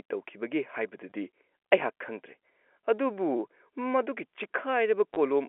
ꯇꯧꯈꯤꯕꯒꯦ ꯍꯥꯏꯕꯗꯨꯗꯤ ꯑꯩꯍꯥꯛ ꯈꯪꯗ꯭ꯔꯦ ꯑꯗꯨꯕꯨ ꯃꯗꯨꯒꯤ ꯆꯤꯛꯈꯥꯏꯔꯕ ꯀꯣꯂꯣꯝ